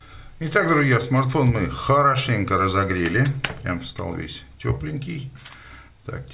Итак, друзья, смартфон мы хорошенько разогрели. Прям стал весь тепленький. Так,